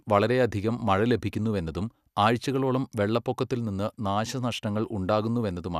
വളരെയധികം മഴ ലഭിക്കുന്നുവെന്നതും ആഴ്ചകളോളം വെള്ളപ്പൊക്കത്തിൽ നിന്ന് നാശനഷ്ടങ്ങൾ ഉണ്ടാകുന്നുവെന്നതുമാണ്